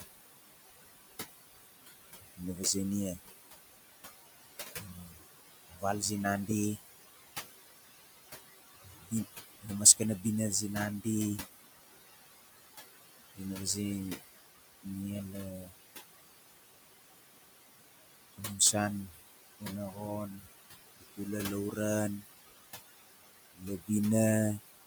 madina vazei nia lamun val zinandi bin- lamaskana bina zinandi dina vaze nia la amun san wana xon ikula lauran, la bina